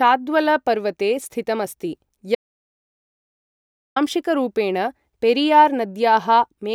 शाद्वलपर्वते स्थितम् अस्ति, आंशिकरूपेण पेरियार् नद्याः